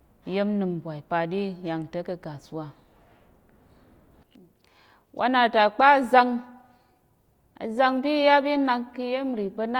yemnim nbwai paɗi yangta̱ ka̱kasuwa, wanatapka zang azangti yap inak kiyemri pa̱na